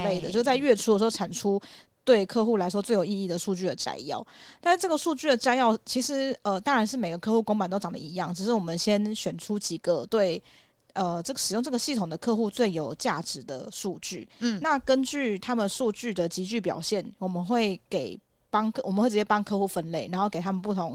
类的，就在月初的时候产出对客户来说最有意义的数据的摘要。但是这个数据的摘要其实呃，当然是每个客户公版都长得一样，只是我们先选出几个对呃这个使用这个系统的客户最有价值的数据。嗯，那根据他们数据的集聚表现，我们会给帮客，我们会直接帮客户分类，然后给他们不同